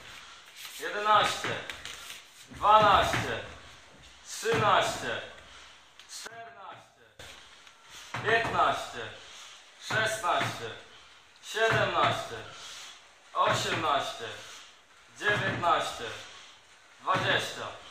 jedenaście, dwanaście, trzynaście, czternaście, piętnaście, szesnaście siedemnaście, osiemnaście, dziewiętnaście, dwadzieścia,